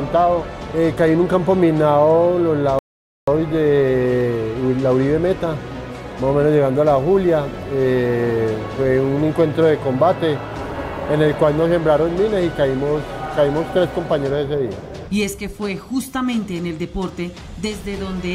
sentado. Eh, caí en un campo minado los lados de la Uribe Meta, más o menos llegando a la Julia. Eh, fue un encuentro de combate en el cual nos sembraron minas y caímos, caímos tres compañeros ese día. Y es que fue justamente en el deporte desde donde